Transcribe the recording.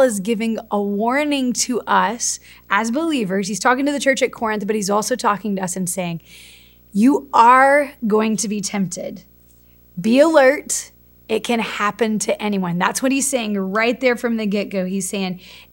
is giving a warning to us as believers. He's talking to the church at Corinth, but he's also talking to us and saying, You are going to be tempted. Be alert it can happen to anyone. That's what he's saying right there from the get go. He's saying,